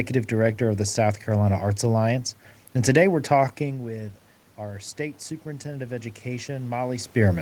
Director of the South Carolina Arts Alliance, and today we're talking with our State Superintendent of Education, Molly Spearman.